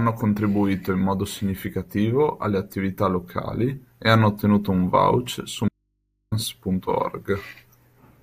hanno contribuito in modo significativo alle attività Locali e hanno ottenuto un vouch su mozillians.org.